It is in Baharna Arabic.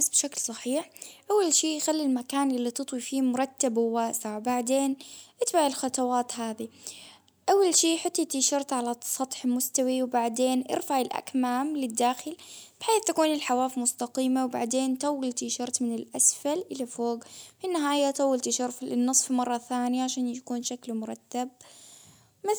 بشكل صحيح أول شي يخلي المكان اللي تطوي فيه مرتب وواسع، بعدين إتبع الخطوات هذي أول شي حطي التيشرت على السطح المستوي وبعدين إرفعي الأكمام للداخل بحيث تكون الحواف مستقيمة، وبعدين تولي في شرط من الأسفل إلى فوق ،في النهاية النصف مرة ثانية عشان يكون شكله مرتب،